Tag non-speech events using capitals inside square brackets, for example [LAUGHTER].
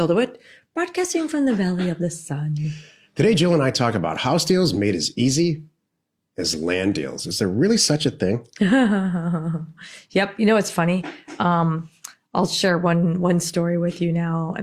DeWitt, broadcasting from the Valley of the Sun. Today, Jill and I talk about house deals made as easy as land deals. Is there really such a thing? [LAUGHS] yep. You know, it's funny. Um, I'll share one one story with you now, and